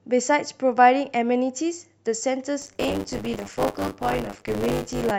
besides providing amenities the centres aim to be the focal point of community